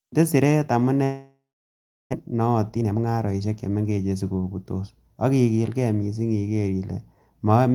Inde siret amuneisiek nootin en mung'arosiek che mengechen sikobutos, ak igilge missing iker ile